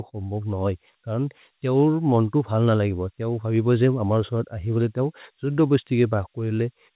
खम्बोग् नोहै। करन्, तेओर् मन्को फल् न लगेब। तेओर् फबिब, जेम् अमर् सोर्दे अहि वोले, तेओर् जुद्दोबिस् तिगे भक्वेले। हितु